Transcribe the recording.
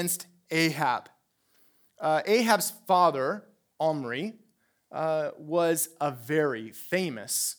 against Ahab. Uh, Ahab's father, Omri, uh, was a very famous